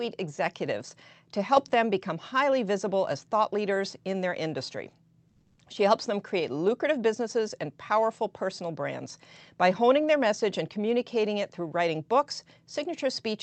executives to help them become highly visible as thought leaders in their industry. She helps them create lucrative businesses and powerful personal brands by honing their message and communicating it through writing books, signature speeches,